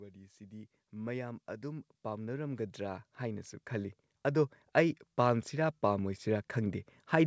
ꯖꯟꯋꯥꯔꯤꯁꯤꯗꯤ ꯃꯌꯥꯝ ꯑꯗꯨꯝ ꯄꯥꯝꯅꯔꯝꯒꯗ꯭ꯔ ꯍꯥꯏꯅꯁꯨ ꯈꯜꯂꯤ ꯑꯗꯣ ꯑꯩ ꯄꯥꯝꯁꯤꯔ ꯄꯥꯝꯃꯣꯏꯁꯤꯔ ꯈꯪꯗꯦ ꯍꯥꯏꯗꯤ